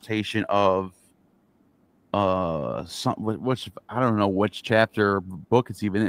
of uh, some which I don't know which chapter book it's even.